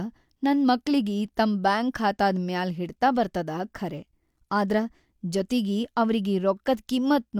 ನನ್‌ ಮಕ್ಳಿಗಿ ತಮ್‌ ಬ್ಯಾಂಕ್‌ ಖಾತಾದ್‌ ಮ್ಯಾಲ್ ಹಿಡ್ತ ಬರ್ತದ ಖರೇ ಆದ್ರ ಜೊತಿಗಿ ಅವ್ರಿಗಿ ರೊಕ್ಕದ್‌ ಕಿಮ್ಮತ್‌ನೂ